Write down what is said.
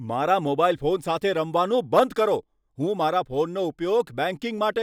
મારા mobile phone સાથે રમવાનું બંધ કરો. હું મારા ફોનનો ઉપયોગ બેંકિંગ માટે